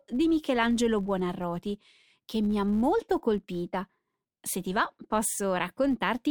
di Michelangelo Buonarroti che mi ha molto colpita. Se ti va, posso raccontarti